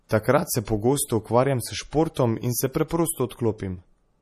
Takrat se pogosto ukvarjam s športom in se preprosto odklopim.